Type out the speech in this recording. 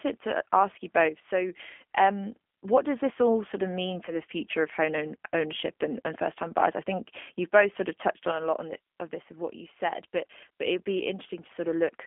to, to ask you both. So, um, what does this all sort of mean for the future of home ownership and, and first time buyers? I think you've both sort of touched on a lot on the, of this of what you've said, but but it'd be interesting to sort of look